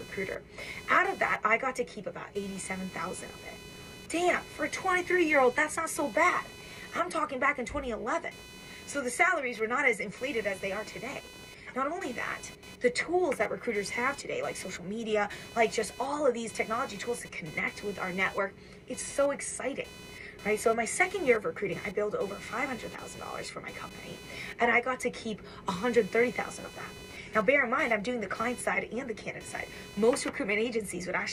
recruiter. Out of that, I got to keep about 87,000 of it. Damn, for a 23 year old, that's not so bad. I'm talking back in 2011. So the salaries were not as inflated as they are today. Not only that, the tools that recruiters have today, like social media, like just all of these technology tools to connect with our network, it's so exciting right? So in my second year of recruiting, I billed over $500,000 for my company and I got to keep 130,000 of that. Now bear in mind, I'm doing the client side and the candidate side. Most recruitment agencies would actually